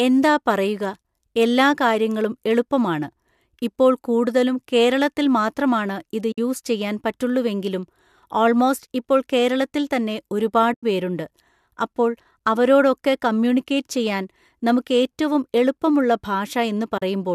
എന്താ പറയുക! എല്ലാ കാര്യങ്ങളും എളുപ്പമാണ്. ഇപ്പോൾ കൂടുതലും കേരളത്തിൽ മാത്രമാണ് ഇത് യൂസ് ചെയ്യാൻ പറ്റുള്ളുവെങ്കിലും ഓൾമോസ്റ്റ് ഇപ്പോൾ കേരളത്തിൽ തന്നെ ഒരുപാട് പേരുണ്ട്. അപ്പോൾ അവരോടൊക്കെ കമ്മ്യൂണിക്കേറ്റ് ചെയ്യാൻ നമുക്കേറ്റവും എളുപ്പമുള്ള ഭാഷ എന്ന് പറയുമ്പോൾ